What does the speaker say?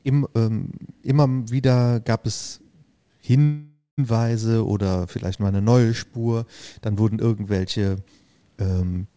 im, ähm, immer wieder gab es Hinweise oder vielleicht mal eine neue Spur. Dann wurden irgendwelche ähm,